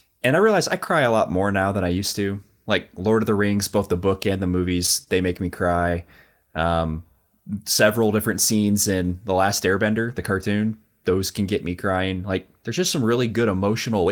And I realized I cry a lot more now than I used to. Like Lord of the Rings, both the book and the movies, they make me cry. Um, several different scenes in The Last Airbender, the cartoon, those can get me crying. Like there's just some really good emotional